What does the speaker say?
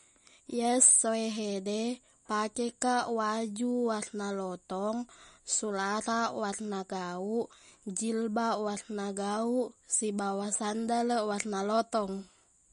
Iya esso e hede pakekaq waju warna lotong sularaq warna gauq jilbaq warna gauq sibawa sandala warna lotong